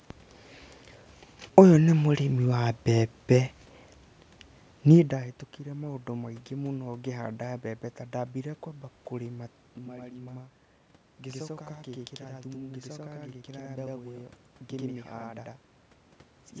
Ũyũ nĩ mũrĩmi wa mbembe. Niĩ ndahĩtũkĩire maũndũ maingĩ mũno ngĩhanda mbembe ta; ndambire kwamba kũrĩma, ngĩcoka ngĩkĩra thumu, ngĩcoka ngĩkĩra mbegũ ĩo ngĩhanda,